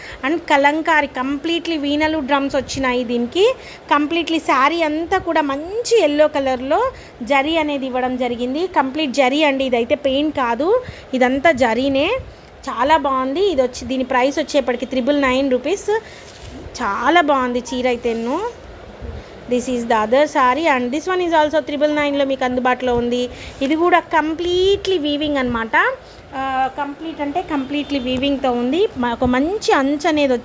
and kalamkari completely వీణలు drums వచ్చినాయి దీనికి కంప్లీట్లీ శారీ అంతా కూడా మంచి ఎల్లో కలర్లో జరి అనేది ఇవ్వడం జరిగింది కంప్లీట్ జరీ అండి ఇదైతే పెయింట్ కాదు ఇదంతా జరీనే చాలా బాగుంది ఇది వచ్చి దీని ప్రైస్ వచ్చేప్పటికి త్రిబుల్ నైన్ రూపీస్ చాలా బాగుంది చీర అయితే this is the other sorry and this one is also triple నైన్లో మీకు అందుబాటులో ఉంది ఇది కూడా కంప్లీట్లీ వీవింగ్ అనమాట కంప్లీట్ అంటే కంప్లీట్లీ వీవింగ్తో ఉంది ఒక మంచి అంచ్ అనేది